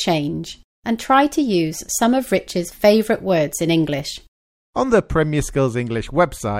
change and try to use some of Rich's favourite words in English. On the Premier Skills English website,